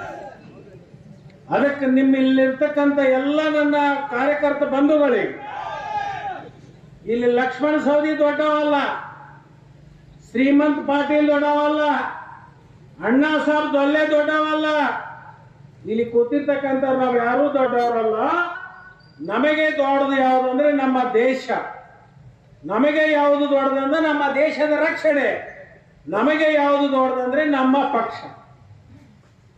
ಅದಕ್ಕೆ ನಿಮ್ಮ ಇಲ್ಲಿರ್ತಕ್ಕಂಥ ಎಲ್ಲ ನನ್ನ ಕಾರ್ಯಕರ್ತ ಬಂಧುಗಳಿಗೆ ಇಲ್ಲಿ ಲಕ್ಷ್ಮಣ ಸೌದಿ ದೊಡ್ಡವಲ್ಲ ಶ್ರೀಮಂತ್ ಪಾಟೀಲ್ ದೊಡ್ಡವಲ್ಲ ಅಣ್ಣಾ ಸಾಬ್ ದೊಲ್ಲೆ ದೊಡ್ಡವಲ್ಲ ಇಲ್ಲಿ ಕೂತಿರ್ತಕ್ಕಂಥವ್ರು ನಾವು ಯಾರೂ ದೊಡ್ಡವರಲ್ಲ ನಮಗೆ ದೊಡ್ಡದು ಯಾವುದು ಅಂದ್ರೆ ನಮ್ಮ ದೇಶ ನಮಗೆ ಯಾವುದು ದೊಡ್ಡದಂದ್ರೆ ನಮ್ಮ ದೇಶದ ರಕ್ಷಣೆ ನಮಗೆ ಯಾವುದು ದೊಡ್ಡದಂದ್ರೆ ನಮ್ಮ ಪಕ್ಷ